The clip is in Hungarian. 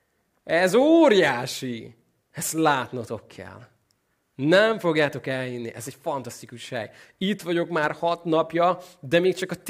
ez óriási, ezt látnotok kell. Nem fogjátok elhinni, ez egy fantasztikus hely. Itt vagyok már hat napja, de még csak a